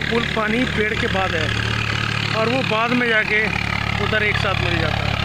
पुल पानी पेड़ के बाद है और वो बाद में जाके उधर एक साथ मिल जाता है